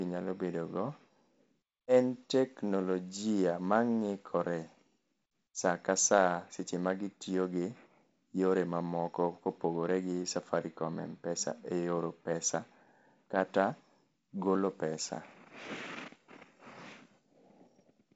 nyalo bedo go en teknolojia mangikore saa ka saa seche ma gitiyo gi yore mamoko kopogore gi Safaricom Mpesa e oro pesa kata golo pesa